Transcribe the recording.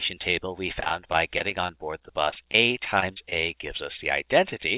table we found by getting on board the bus A times A gives us the identity.